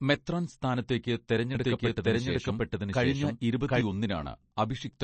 മെത്രാൻ സ്ഥാനത്തേക്ക് തെരഞ്ഞെടുക്കപ്പെട്ടതിന് ശേഷം കഴിഞ്ഞ ഇരുപത്തിയൊന്നിനാണ്